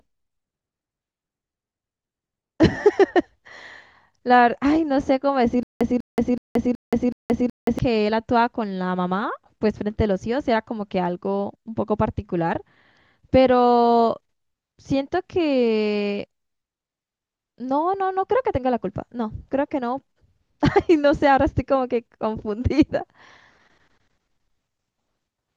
la, ver- ay, no sé cómo decirlo que él actuaba con la mamá, pues frente a los hijos, era como que algo un poco particular. Pero... Siento que... No, no, no creo que tenga la culpa. No, creo que no. Y no sé, ahora estoy como que confundida.